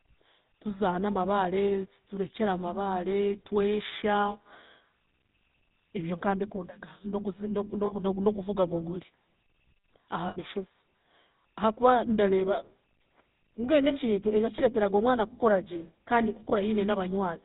Tuzaana amabaare, turekyera amabaare, twesha, ebyo nkambikundaga nokuzi-, noku-, noku-, nokuvuga gogori aha mishozi ahakuba ndareeba mbwenu n'ekintu ekyakireeteraga omwana kukoragye kandi kukura aine n'abanywani